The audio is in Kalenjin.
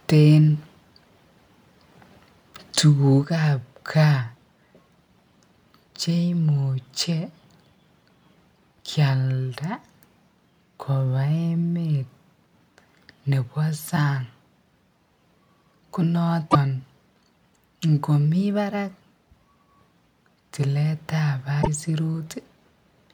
neten tukukab kaa cheimuch kialda koa emet nebo sang, ko noton ngomii barak tiletab aisirut